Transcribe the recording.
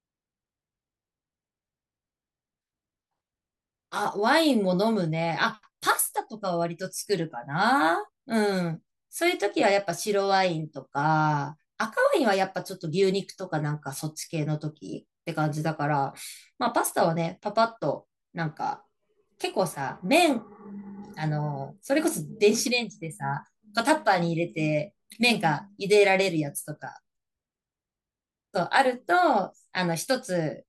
あ、ワインも飲むね。あ、パスタとかは割と作るかな。うん。そういう時はやっぱ白ワインとか、赤ワインはやっぱちょっと牛肉とかなんかそっち系の時って感じだから、まあパスタはね、パパッと、なんか、結構さ、麺、あの、それこそ電子レンジでさ、こうタッパーに入れて、麺が茹でられるやつとかそう、あると、あの、一つ